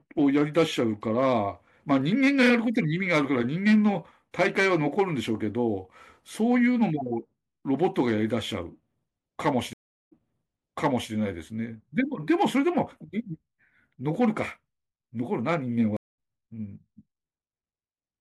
をやり出しちゃうから、まあ人間がやることに意味があるから人間の大会は残るんでしょうけど、そういうのもロボットがやり出しちゃうかもしれないですね。でも、でもそれでもい残るか。残るな、人間うん。